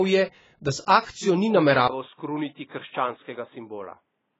je, da z akcijo ni nameraval skruniti krščanskega simbola.